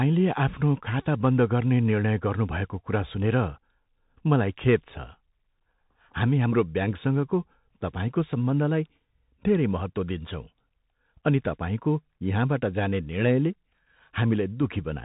तपाईँले आफ्नो खाता बन्द गर्ने निर्णय गर्नुभएको कुरा सुनेर मलाई खेद छ। हामी हाम्रो ब्याङ्कसँगको तपाईँको सम्बन्धलाई धेरै महत्त्व दिन्छौँ अनि तपाईँको यहाँबाट जाने निर्णयले हामीलाई दुःखी